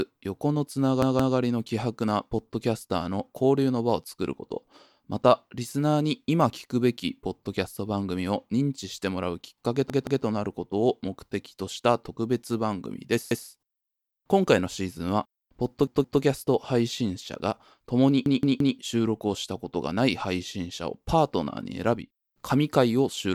横のつながりの希薄なポッドキャスターの交流の場を作ること、また、リスナーに今聞くべきポッドキャスト番組を認知してもらうきっかけとなることを目的とした特別番組です。今回のシーズンは、ポッドキャスト配信者が共に収録をしたことがない配信者をパートナーに選び、神回を収